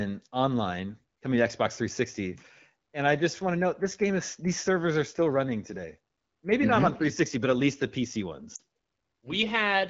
online coming to Xbox 360, and I just want to note this game is these servers are still running today. Maybe mm-hmm. not on mm-hmm. 360, but at least the PC ones. We had